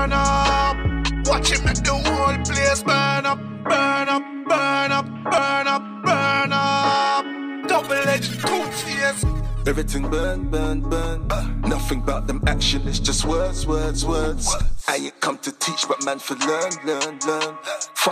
up. Watch it make the whole place burn up, burn up, burn up, burn up, burn up. Double edged two face. Everything burn, burn, burn. Uh, nothing about them action, it's just words, words, words. I ain't come to teach, but man, for learn, learn, learn. Fuck